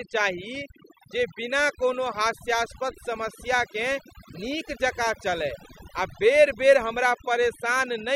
चाही जे बिना कोनो हास्यास्पद समस्याकेँ नीक जकाँ चलय आ बेर बेर हमरा परेशान